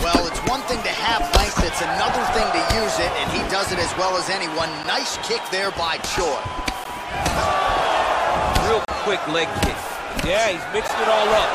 Well, it's one thing to have length, it's another thing to use it, and he does it as well as anyone. Nice kick there by Choi. Real quick leg kick. Yeah, he's mixed it all